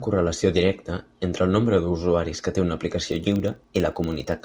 correlació directa entre el nombre d'usuaris que té una aplicació lliure i la comunitat